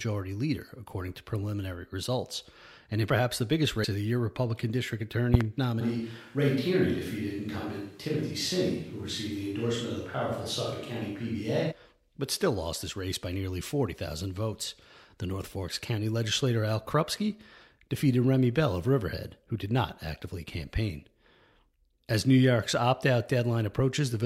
majority leader, according to preliminary results. And in perhaps the biggest race of the year, Republican district attorney nominee Ray Tierney defeated incumbent Timothy Sini, who received the endorsement of the powerful Suffolk County PBA, but still lost his race by nearly 40,000 votes. The North Forks County legislator Al Krupski defeated Remy Bell of Riverhead, who did not actively campaign. As New York's opt out deadline approaches, the